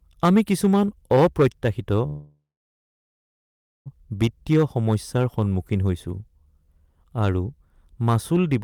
আমি কিছুমান অপ্ৰত্যাশিত বিত্তীয় সমস্যাৰ সন্মুখীন হৈছোঁ আৰু মাচুল